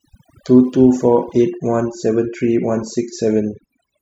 two two four eight one seven three one six seven